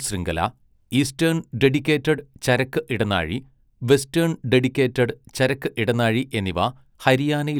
ശൃംഖല, eastern dedicated ചരക്ക് ഇടനാഴി, വെസ്റ്റേൺ ഡെഡിക്കേറ്റഡ് ചരക്ക് ഇടനാഴി എന്നിവ ഹരിയാനയിലൂടെ